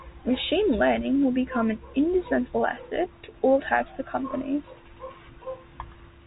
Machine Learning will become an indispensable asset to all types of companies.